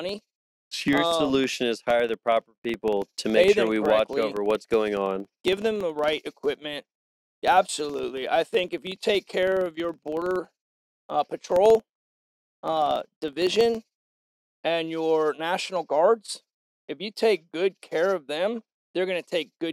money. So your um, solution is hire the proper people to make sure we correctly. watch over what's going on. Give them the right equipment. Absolutely. I think if you take care of your border uh, patrol uh, division and your National Guards, if you take good care of them, they're going to take good